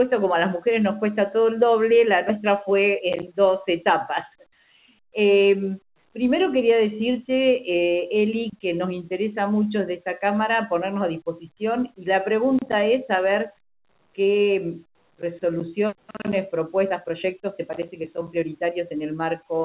como a las mujeres nos cuesta todo el doble, la nuestra fue en dos etapas. Em, primero quería decirte, eh, Eli, que nos interesa mucho de esta Cámara ponernos a disposición y la pregunta es saber qué resoluciones, propuestas, proyectos te parece que son prioritarios en el marco